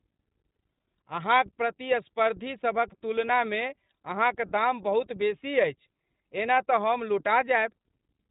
अहाँक प्रतिस्पर्धी सभक तुलनामे अहाँक दाम बहुत बेसी अछि। एना तऽ हम लुटा जायब।